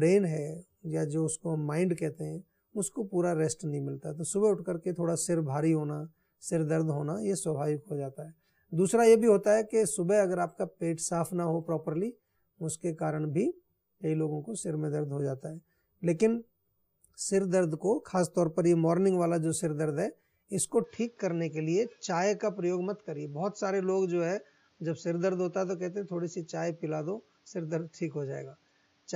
brain है या जो उसको हम माइंड कहते हैं उसको पूरा रेस्ट नहीं मिलता तो सुबह उठ करके थोड़ा सिर भारी होना सिर दर्द होना ये स्वाभाविक हो जाता है दूसरा ये भी होता है कि सुबह अगर आपका पेट साफ ना हो प्रॉपरली उसके कारण भी कई लोगों को सिर में दर्द हो जाता है लेकिन सिर दर्द को खास तौर पर ये मॉर्निंग वाला जो सिर दर्द है इसको ठीक करने के लिए चाय का प्रयोग मत करिए बहुत सारे लोग जो है जब सिर दर्द होता है तो कहते हैं थोड़ी सी चाय पिला दो सिर दर्द ठीक हो जाएगा